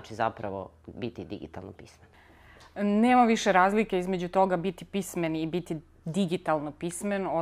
zapravo biti digitalno pismen? nema više razlike između toga biti pismen i biti digitalno pismen,